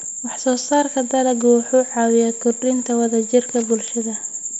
Wax-soo-saarka dalaggu wuxuu caawiyaa kordhinta wada-jirka bulshada.